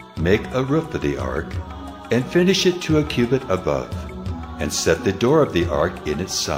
Make a roof of the ark, and finish it to a cubit above, and set the door of the ark in its